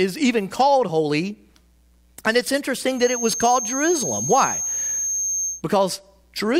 even called holy. And it's interesting that it was called Jerusalem. Why? Because